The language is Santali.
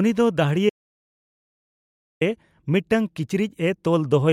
ᱩᱱᱤ ᱫᱚ ᱫᱟᱹᱲᱦᱤᱭ ᱨᱮ ᱢᱤᱫᱴᱟᱝ ᱠᱤᱪᱨᱤᱡᱽ ᱮ ᱛᱚᱞ ᱫᱚᱦᱚᱭ